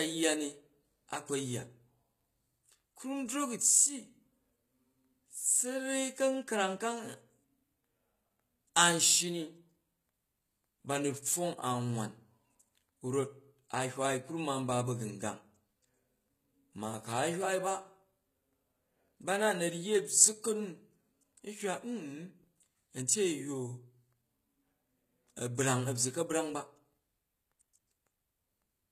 yya ni a kpa̱ yya krum drok u̱ tyyi sarai ka̱nkrang a ka an shyi ni ba nu pfwong an wan rot a hywai krum an ba ba̱gungang ha ku a hywai ba, ba na na̱ ryyi a̱ ka̱nu a̱ hywa a̱ntyo a̱yyu a̱ brang a̱ byyi ka̱brang ba,